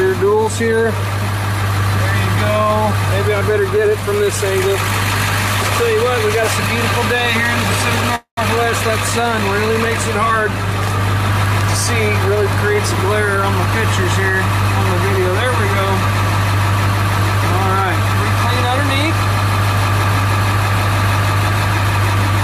rear duals here. There you go. Maybe I better get it from this angle tell you what, we got Some a beautiful day here in the Pacific Northwest. That sun really makes it hard see really creates a glare on the pictures here on the video. There we go. All right, we clean underneath.